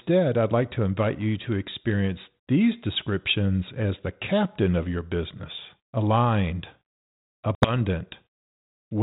instead, I'd like to invite you to experience these descriptions as the captain of your business aligned, abundant,